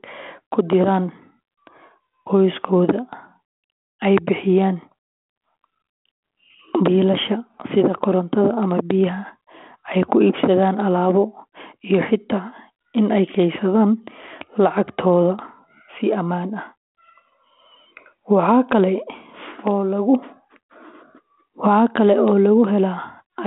ku diraan qoysaskooda, ay bixiyaan biilasha sida korontada ama biyaha, ay ku iibsadaan alaabo, iyo xitaa in ay kaydsadaan lacagtooda si ammaan ah. Waxaa kale oo lagu helaa